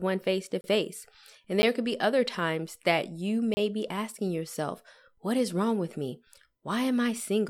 one face to face. And there could be other times that you may be asking yourself, what is wrong with me? Why am I single?